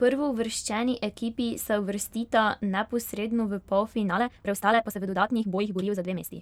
Prvouvrščeni ekipi se uvrstita neposredno v polfinale, preostale pa se v dodatnih bojih borijo za dve mesti.